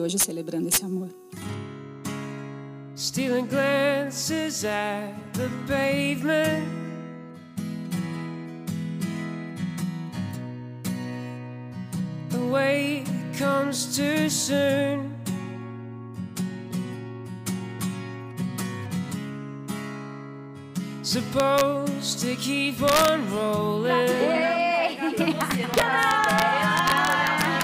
hoje celebrando esse amor. Stealing glances at the pavement. The way comes too soon Supposed to keep on rolling